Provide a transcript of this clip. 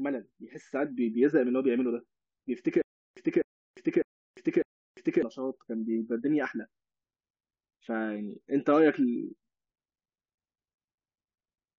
بملل بيحس ساعات بي- بيزهق من اللي هو بيعمله ده بيفتكر نشاط كان بيبقى الدنيا احلى فيعني انت رايك ال...